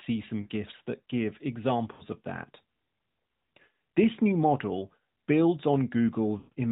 see some GIFs that give examples of that. This new model builds on Google's